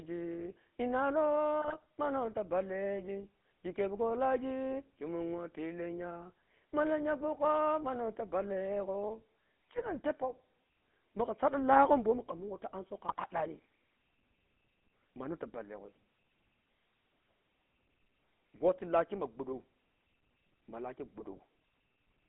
ballegiiii-ihi nanho mnhoḱ ta ballegi-khikepgho lahgi khimùngho ti lennyh ma lennya dhùkwah manhok ta balleghoo-”. Shine whnhi tepho magha sadhau lahgho bomi khagha mùnhi ti anshogho khaaddhani ma nhokta ballegho wosi lahkhw ghudhau ma lahkhe ghudhau